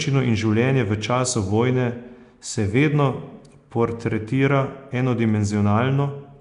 in življenje v času vojne se vedno portretira enodimenzionalno,